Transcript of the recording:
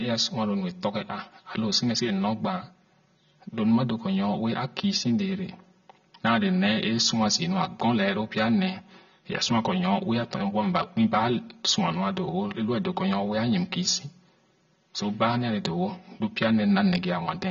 a sua lo nu e tɔrge wah alo seghe so wɛɛ nor gbaon lo nu ama doo kɔ nyoue a kii si lɛɛrɛ naale nee a sua zü nu a kɔɔ lɛɛ lo pya nee e a sua kɔ nyoue a tɔn’a bu mɛ ba gbi ba suanu ale doowo ẽlua doo kɔ nyo ue a yim küso so baa nee ale doo wo lu pya nee nna neghe a mua dee